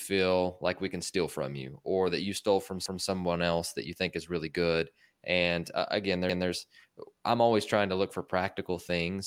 feel like we can steal from you, or that you stole from someone else that you think is really good. And uh, again, there's I'm always trying to look for practical things